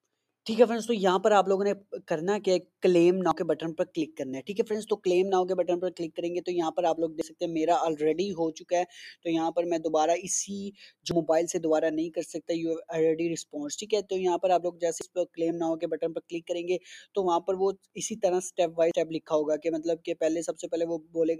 ठीक है फ्रेंड्स तो यहाँ पर आप लोगों ने करना क्या क्लेम नाव के बटन पर क्लिक करना है ठीक है फ्रेंड्स तो क्लेम नाव के बटन पर क्लिक करेंगे तो यहाँ पर आप लोग देख सकते हैं मेरा ऑलरेडी हो चुका है तो यहाँ पर मैं दोबारा इसी मोबाइल से दोबारा नहीं कर सकता यू ऑलरेडी रिस्पॉन्स ठीक है तो यहाँ पर आप लोग जैसे इस पर क्लेम नाव के बटन पर क्लिक करेंगे तो वहाँ पर वो इसी तरह स्टेप बाई स्टेप लिखा होगा कि मतलब कि पहले सबसे पहले वो बोलेगा